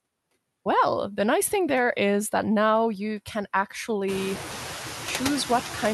Well, the nice thing there is that now you can actually choose what kind